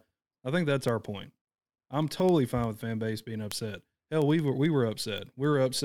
I think that's our point. I'm totally fine with fan base being upset. Hell, we were, we were upset. We were upset